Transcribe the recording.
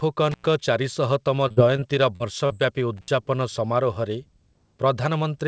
ବର୍ଫୁକନ୍‌ଙ୍କ ଚାରିଶହତମ ଜୟନ୍ତୀର ବର୍ଷବ୍ୟାପୀ ଉଦ୍‌ଯାପନ ସମାରୋହରେ ପ୍ରଧାନମନ୍ତ୍ରୀଙ୍କ